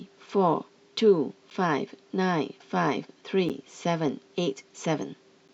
four two five nine five three seven eight seven